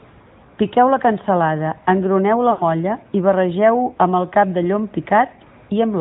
Piqueu la cansalada, engruneu la molla i barregeu-ho amb el cap de llom picat i amb